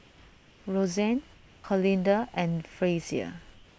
Roxane Herlinda and Frazier